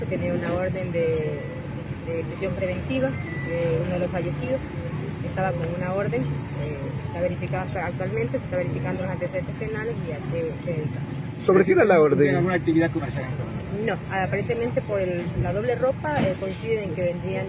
tenía una orden de, prisión preventiva de uno de los fallecidos, estaba con una orden, eh, está verificada actualmente, se está verificando los antecedentes penales y a qué se dedica. ¿Sobreciera la orden? ¿Tiene alguna actividad comercial no, aparentemente por la doble ropa eh, coinciden que vendrían